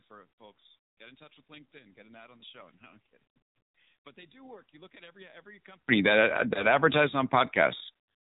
for it, folks. Get in touch with LinkedIn. Get an ad on the show. No, I'm kidding. But they do work. You look at every every company that that advertises on podcasts,